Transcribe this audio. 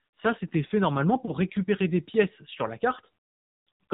Ça, c'était fait normalement pour récupérer des pièces sur la carte comme